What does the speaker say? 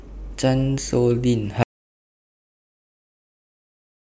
Chan Sow Lin Halimah